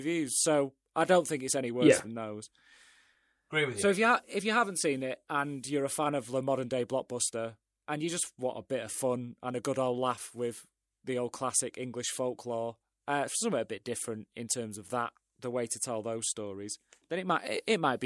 reviews. So I don't think it's any worse yeah. than those. Agree with you. So if you ha- if you haven't seen it and you're a fan of the modern day blockbuster and you just want a bit of fun and a good old laugh with the old classic English folklore, uh, somewhat a bit different in terms of that the way to tell those stories, then it might it might